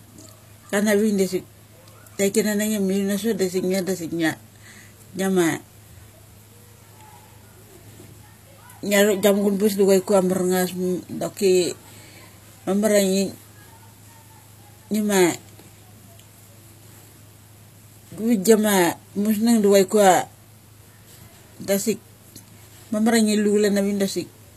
kam avik dasik taik kana na nge mi thu nasot dasik nge dasik ngia ngia ma gia mugu bes da chuaiku ia amar ngas doki mamar a ngi, ngi ma, kavi gia musnung dasik mamar a ngi lu chalan avik dasik